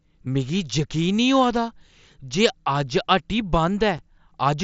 मिगी यकीन नेईं होआ दा जे अज्ज हट्टी बंद ऐ! अज्ज